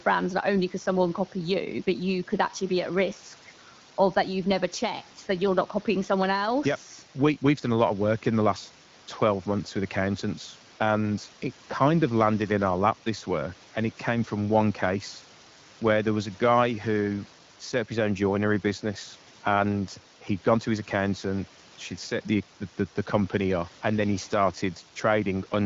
brands, not only because someone copy you, but you could actually be at risk of that you've never checked that you're not copying someone else. Yep. We we've done a lot of work in the last 12 months with accountants and it kind of landed in our lap this work and it came from one case where there was a guy who set up his own joinery business and he'd gone to his accountant She'd set the, the, the company up and then he started trading under